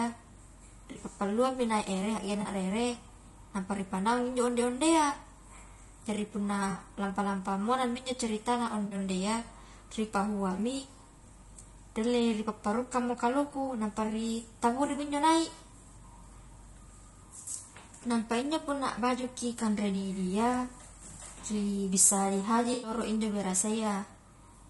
ripappalluangmi naik ere haggengna rere nampa ripanaung injo onde-ondea, jari punna lampa-lampa monangmi injo ceritana onde-ondea, ri pahua mi rialle ri papparukkangmo kaluku nampa ri taburimi injo naik, nampa injo punna bajuki kanre didi iya ri bissa haji-haji loro injo berasa iya,